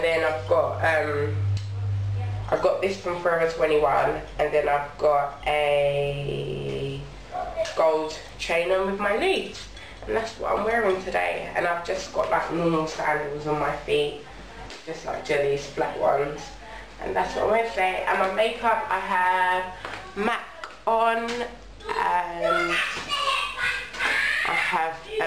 then I've got um, I've got this from Forever 21 and then I've got a gold chain on with my leaves and that's what I'm wearing today and I've just got like normal sandals on my feet just like jellies, black ones and that's what I'm wearing today and my makeup I have MAC on and I have